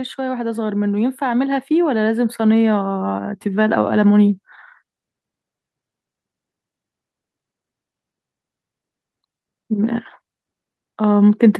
شويه واحد اصغر منه ينفع اعملها فيه ولا لازم صينيه تيفال او ألمونيا اه ممكن